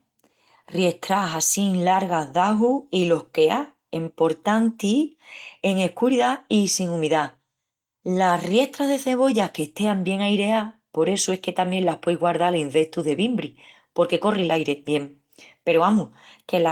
Riestrás assin largas d'ajus i los queas, emportanti, en escuridá i sin umidá. Las riestras de cebollas qu'estean bien aireás, por essu es que tamién las pueis guardal en cestus de bimbri porque corri l'airi bien. Peru, amus, que la